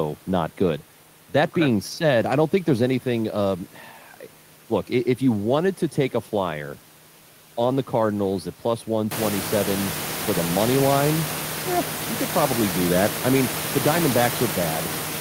not good. That being said, I don't think there's anything. Um, look, if you wanted to take a flyer on the Cardinals at plus 127 for the money line, yeah, you could probably do that. I mean, the Diamondbacks are bad.